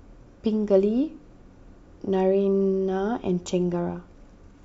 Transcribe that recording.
Pingali Naraina and Chengara